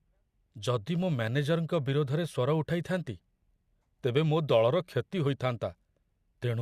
ଯଦି ମୁଁ ମୋ ମ୍ୟାନେଜରଙ୍କ ବିରୋଧରେ ସ୍ୱର ଉଠାଇଥାନ୍ତି, ତେବେ ମୋ ଦଳର କ୍ଷତି ହୋଇଥାନ୍ତା, ତେଣୁ